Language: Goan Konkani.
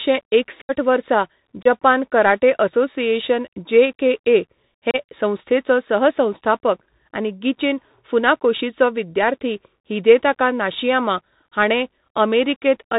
एकसठ वर्सा जपान कराटे असोसिएशन जेकेए हे संस्थेचो सहसंस्थापक आनी गिचिन फुनाकोशीचो विद्यार्थी हिदेताका निशियामा हाणें अमेरिकेंत